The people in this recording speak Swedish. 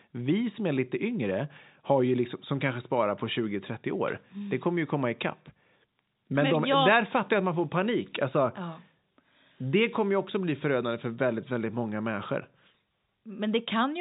Vi som är lite yngre, har ju liksom, som kanske sparar på 20-30 år. Mm. Det kommer ju komma ikapp. Men, Men de, jag... där fattar jag att man får panik. Alltså, ja. Det kommer ju också bli förödande för väldigt, väldigt många människor. Men det kan ju